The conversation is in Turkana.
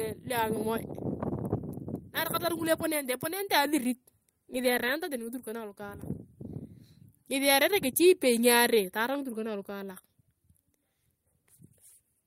ngimoe na arakatar nyulu eponenete, eponenete athirit ngesi earenetea tani ngiturukana lukaalak, ngesi earere kechi ipei ngiarei toara ngiturukana lukaalak